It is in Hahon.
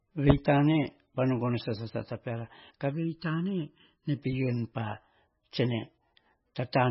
Vei ta ne no gono sasa a sata peara, ka vei tane, nene pe u enu pa tsene tota